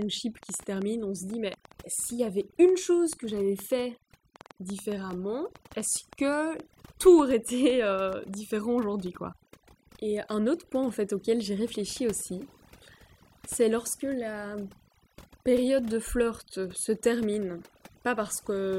qui se terminent, on se dit mais s'il y avait une chose que j'avais fait différemment, est-ce que tout aurait été euh, différent aujourd'hui, quoi Et un autre point, en fait, auquel j'ai réfléchi aussi, c'est lorsque la période de flirt se termine pas parce que